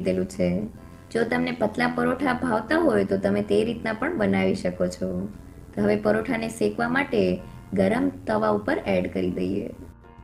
લીધેલું છે જો તમને પતલા પરોઠા ભાવતા હોય તો તમે તે રીતના પણ બનાવી શકો છો તો હવે પરોઠાને શેકવા માટે ગરમ તવા ઉપર એડ કરી દઈએ